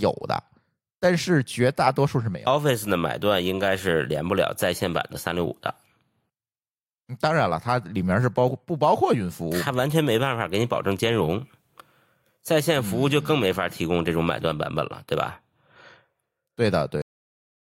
有的。但是绝大多数是没有 Office 的买断应该是连不了在线版的三六五的。当然了，它里面是包括不包括云服务？它完全没办法给你保证兼容，在线服务就更没法提供这种买断版本了，对吧？对的，对